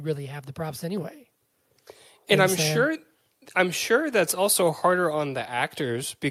really have the props anyway. and I'm sure, I'm sure that's also harder on the actors